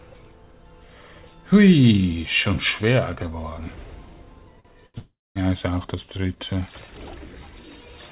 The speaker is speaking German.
Hui, schon schwer geworden. Ja, ist ja auch das dritte